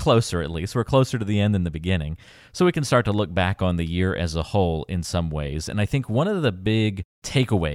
closer at least. We're closer to the end than the beginning. So we can start to look back on the year as a whole in some ways. And I think one of the big takeaways